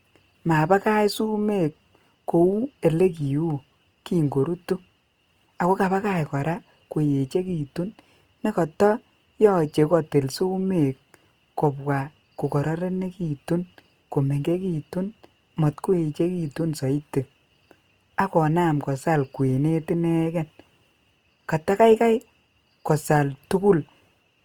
mabagach sumeek kouu olegiuu kinn korutu, ago kabagach koraa koechegitun negoto yoche kotill sumeek kobwaa kogororegitun komengegitun maat kouchegitun soitii ak konaam kosal kweneet inegeen katagaigai kosaal tugul